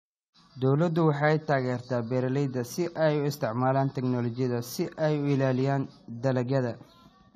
Dawladdu waxay taageertaa beeralayda si ay u isticmaalaan tignoolajiyada si ay u ilaaliyaan dalagyada.